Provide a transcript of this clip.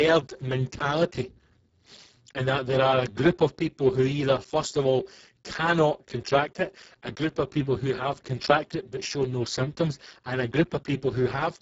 herd mentality, and that there are a group of people who either, first of all, cannot contract it, a group of people who have contracted it but show no symptoms, and a group of people who have